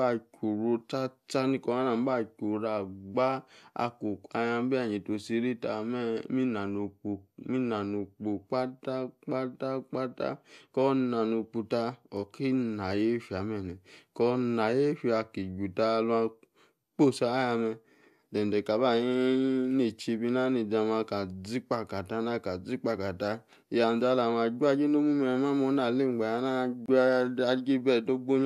juora tcha-tcha. niko-nona. mba-juoru. agbaah. akun. ahia-bah nyeito siri-tah. mina-nokpo. minano'h okpo. kpata-kpata-kpata. kor-nah-okpo tah. oki-na-yefia beneh. kot-nah-yefia aki-ju tah. aluan kposi-ah-yah-meh. zen-zen kabanini. nei-echeibi-nah. nizameh aka-zi kpaka tah. na-kazi kpakatah. yazen alamah juajei no-mormu meh. mah morna-laei-gba-yah-nah. ah-jua dareh aji bed ogbo-onyi.